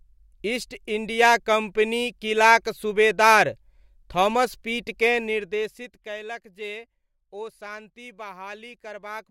east India Company किलाक सूबेदार Thomas पिटकेँ निर्देशित कयलक जे ओ शान्ति बहाली करबाक